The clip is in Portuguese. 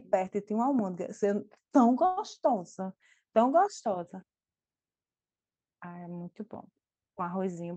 perto e tinha uma almôndega assim, tão gostosa, tão gostosa. Ah, é muito bom. Com arrozinho